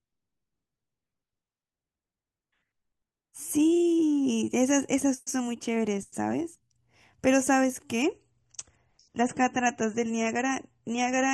Sí, esas, esas son muy chéveres, ¿sabes? Pero ¿sabes qué? Las cataratas del Niágara, Niágara